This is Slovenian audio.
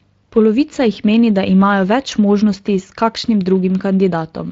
Polovica jih meni, da imajo več možnosti s kakšnim drugim kandidatom.